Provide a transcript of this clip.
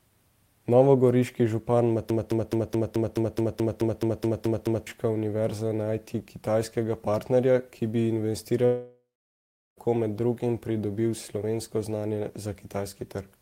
Novogoriški župan Matej novogoriška univerza najti kitajskega partnerja, ki bi investiral tako med drugim pridobil slovensko znanje za kitajski trg.